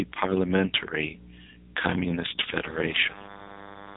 Anti-Parliamentary Communist Federation.